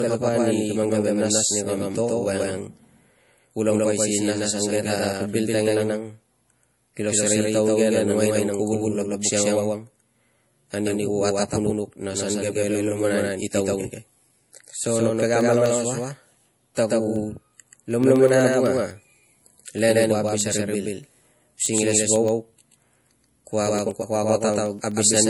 kapa ni mang keve nas nei kam to woiang ku lo angkuai si nas ta ri bil tanginang kilo serei si taun ke na numai nang kuvul kulo buk siang ewang ani ku atapunuk a san keve lomlomonaian i taun ke. So no pege amalangas ua ta ku lomlomonai avunga le ni ku abis ani ri bil using ilesvauk ku au- ku ago ta abis ani